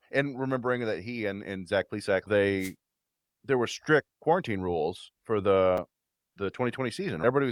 And remembering that he and, and Zach Plesac, they, there were strict quarantine rules for the, the 2020 season. Everybody